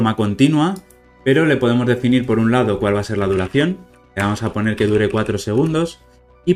continua, pero le podemos definir por un lado cuál va a ser la duración, le vamos a poner que dure 4 segundos, y